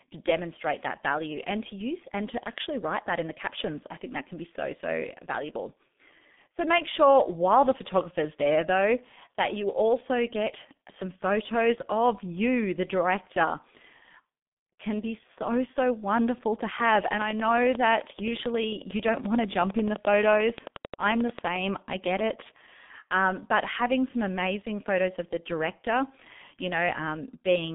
to demonstrate that value and to use and to actually write that in the captions. I think that can be so, so valuable. So make sure while the photographer's there, though, that you also get some photos of you, the director. Can be so, so wonderful to have. And I know that usually you don't want to jump in the photos I'm the same, I get it. Um, but having some amazing photos of the director, you know, um, being